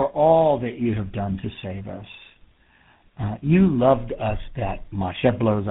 all that you have done to save us. Uh, you loved us that much. That blows